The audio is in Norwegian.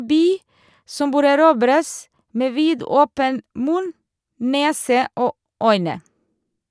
by som bør erobres med vidåpen munn, nese og øyne.